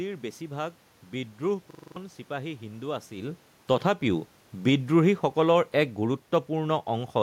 বেছিভাগ বিদ্ৰোহপ্ৰৱণ চিপাহী হিন্দু আছিল, তথাপিও বিদ্ৰোহীসকলৰ এক গুৰুত্বপূৰ্ণ অংশই